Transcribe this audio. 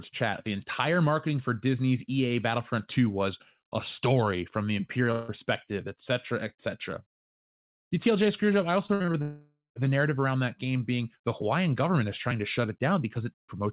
chat, the entire marketing for Disney's EA Battlefront 2 was a story from the Imperial perspective, etc., etc. The TLJ Screwjob, I also remember the the narrative around that game being the Hawaiian government is trying to shut it down because it promotes